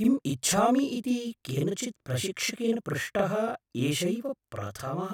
किम् इच्छामि इति केनचित् प्रशिक्षकेन पृष्टः एषैव प्रथमः